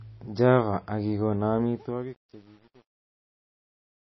Java akikono amitwogik chekichob